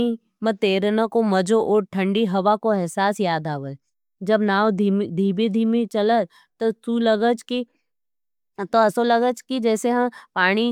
में तेरना को मज़ो और ठंडी हवा को अहसास याद आवे। जब नाव धीबी-धीबी चला तो आसो लगज असो लगज कि जैसे हम पाणी